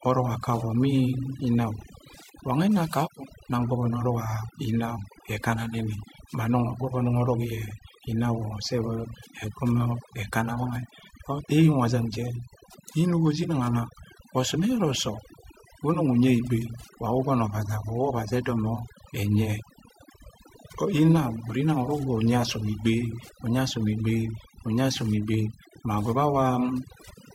ọrọk akawọ ma innawọ. Wa nwẹ ẹna kakong ngọbọ ọrọk inam ẹkana nini ma nọgọ gọbọ nọngọ ọrọk inawọngo sẹ ẹbọni ẹkana wange eyeng ọzeng jẹ inugo je inang anang, ọsọm ẹjara ọsọm wẹ unọng unyie igbei wa aye̱ ugọnọ ọbazi awọ wẹ ọbazi ẹdọmọ enyie̱ inam ure inang uru unyi asom igbei unyi asọm, unyi asọm igbei. Ma agọbọ